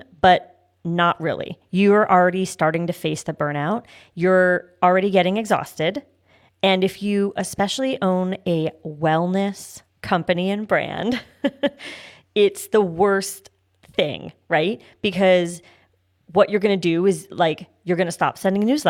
but not really. You're already starting to face the burnout. You're already getting exhausted. And if you especially own a wellness company and brand, it's the worst thing, right? Because what you're going to do is like you're going to stop sending